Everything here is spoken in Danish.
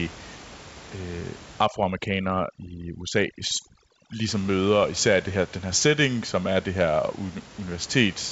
øh, afroamerikanere i USA ligesom møder, især det her, den her setting, som er det her universitet,